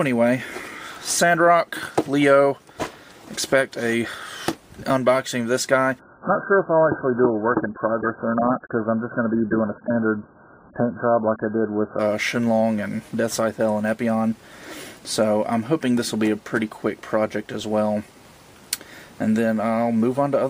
anyway, Sandrock, Leo, expect a unboxing this guy. I'm not sure if I'll actually do a work in progress or not because I'm just going to be doing a standard paint job like I did with uh, Shenlong and Death Scythe and Epyon. So I'm hoping this will be a pretty quick project as well. And then I'll move on to other